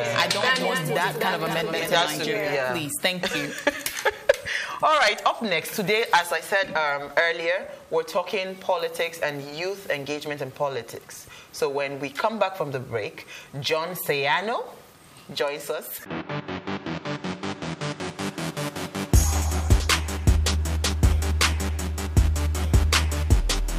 Yeah. yeah. I don't that want that be, kind of amendment in Nigeria. Yeah. Please, thank you. All right, up next today, as I said um, earlier, we're talking politics and youth engagement in politics. So when we come back from the break, John Sayano joins us.